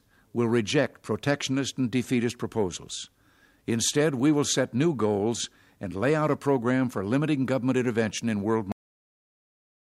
will reject protectionist and defeatist proposals. Instead, we will set new goals and lay out a program for limiting government intervention in world